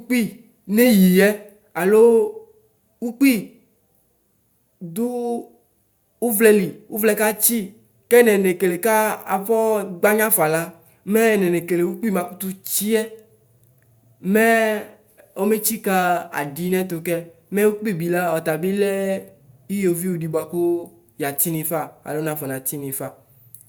ʋkpi, neyiyɛ alo ʋkpi dʋ ʋvlɛli ʋvlɛ tatsi kɛnayi nekela ka afɔ gbanya fala mɛ ɛnanekele ʋkpi makʋtʋ tsiyɛ mɛ ɔmetsika adi nɛtu kɛ mɛ ʋkpi bila ɔtabi lɛ iwoviʋ di bʋakʋ yatini fa, alʋ nafɔ natini fa,